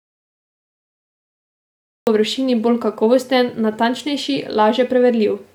predlagatelj, površini bolj kakovosten, natančnejši, laže preverljiv.